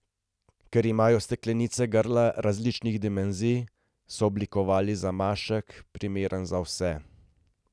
Ker imajo steklenice grla različnih dimenzij, so oblikovali zamašek, primeren za vse.